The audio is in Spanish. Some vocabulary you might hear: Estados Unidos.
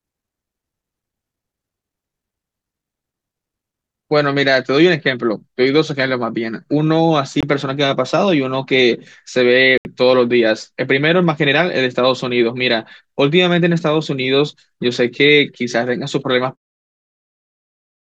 Bueno, mira, te doy un ejemplo, te doy dos ejemplos más bien. Uno así personal que me ha pasado y uno que se ve todos los días. El primero, más general, el de Estados Unidos. Mira, últimamente en Estados Unidos, yo sé que quizás tengan sus problemas políticos, sociodemográficos,